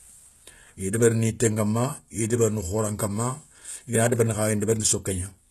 i ya débérini yité nkama, i ya débérini khora nkama, i ganagna débérini kha ina débérini ti soké gna.